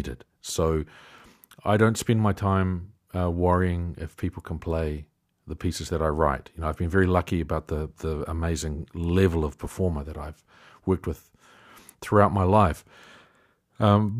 needed. So I don't spend my time uh, worrying if people can play the pieces that I write. You know, I've been very lucky about the the amazing level of performer that I've worked with throughout my life. Um,